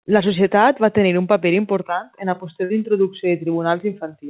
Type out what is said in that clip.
La societat va tenir un paper important en la posterior introducció de tribunals infantils.